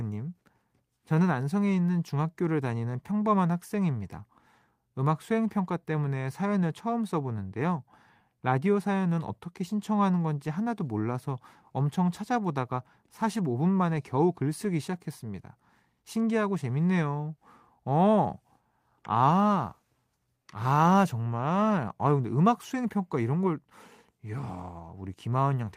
김하은님, 저는 안성에 있는 중학교를 다니는 평범한 학생입니다. 음악 수행 평가 때문에 사연을 처음 써보는데요. 라디오 사연은 어떻게 신청하는 건지 하나도 몰라서 엄청 찾아보다가 45분 만에 겨우 글쓰기 시작했습니다. 신기하고 재밌네요. 어, 아, 아, 정말. 아유, 근데 음악 수행 평가 이런 걸, 이야, 우리 김하은 양